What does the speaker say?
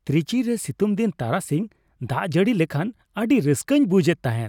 ᱛᱨᱤᱪᱤ ᱨᱮ ᱥᱤᱛᱩᱝᱫᱤᱱ ᱛᱟᱨᱟᱥᱤᱧᱮ ᱫᱟᱜ ᱡᱟᱹᱲᱤ ᱞᱮᱠᱷᱟᱱ ᱟᱹᱰᱤ ᱨᱟᱹᱥᱠᱟᱹᱧ ᱵᱩᱡᱷ ᱮᱫ ᱛᱟᱦᱮᱸᱫ ᱾